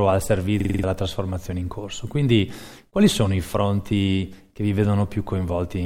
al servizio della trasformazione in corso. Quindi quali sono i fronti che vi vedono più coinvolti